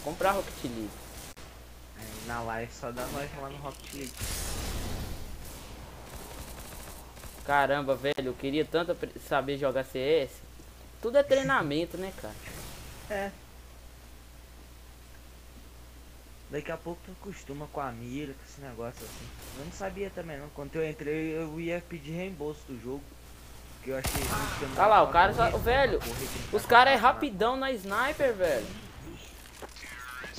comprar Rocket League. É, na live só dá nós lá no Rocket League. Caramba, velho. Eu queria tanto saber jogar CS. Tudo é treinamento, né, cara? É. Daqui a pouco tu acostuma com a mira, com esse negócio assim. Eu não sabia também, não. Quando eu entrei, eu ia pedir reembolso do jogo. Que eu achei. Tá lá, o cara só. Velho, os caras é né? rapidão na sniper, velho.